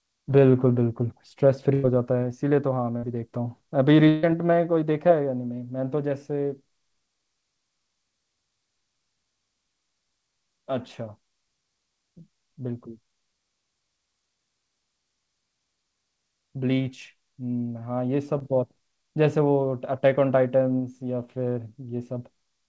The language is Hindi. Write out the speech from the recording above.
बिल्कुल बिल्कुल स्ट्रेस फ्री हो जाता है इसीलिए तो हाँ मैं भी देखता हूँ अभी रिसेंट में कोई देखा है एनिमे मैंने तो जैसे अच्छा बिल्कुल ब्लीच हाँ ये सब बहुत जैसे वो अटैक ऑन टाइटन्स या फिर ये सब